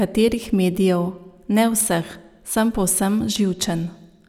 nekaterih medijev, ne vseh, sem povsem živčen.